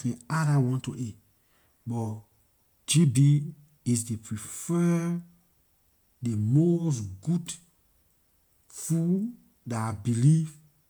can add dah one to it but gb is ley prefer the most good food dah I believe